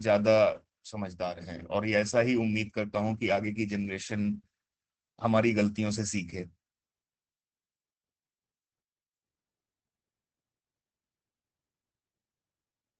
ज्यादा समझदार हैं और ये ऐसा ही उम्मीद करता हूं कि आगे की जनरेशन हमारी गलतियों से सीखे